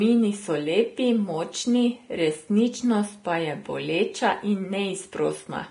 so lepi, močni, resničnost pa je boleča in neizprosna.